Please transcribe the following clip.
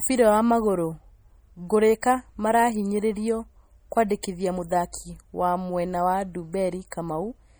(Mũbira wa magũrũ) Ngũrĩka marahinyĩrĩrio kwandĩkithia mũthaki wa mwena wa Ndumberi Kamau,